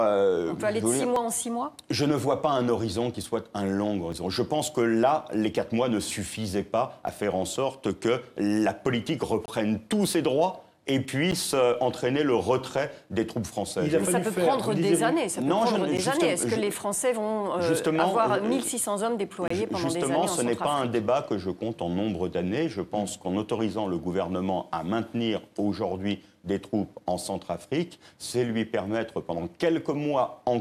Euh, On peut aller six mois en six mois Je ne vois pas un horizon qui soit un long horizon. Je pense que là, les quatre mois ne suffisaient pas à faire en sorte que la politique reprenne tous ses droits et puisse euh, entraîner le retrait des troupes françaises. ça peut prendre des années. Ça peut non, prendre des années. Est-ce que les Français vont euh, avoir 1600 euh, hommes déployés pendant des années Justement, ce n'est pas un débat que je compte en nombre d'années. Je pense qu'en autorisant le gouvernement à maintenir aujourd'hui des troupes en Centrafrique, c'est lui permettre pendant quelques mois